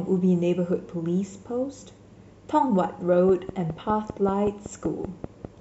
Ubi Neighbourhood Police Post Tong Watt Road and Pathlight School